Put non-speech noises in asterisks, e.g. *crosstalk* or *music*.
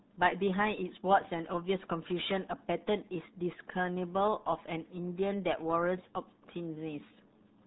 but behind its warts and obvious confusion a pattern is discernible of an Indian that warrants *unintelligible*